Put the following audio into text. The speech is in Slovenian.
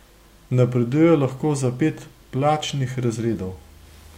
Napredujejo lahko za pet plačnih razredov.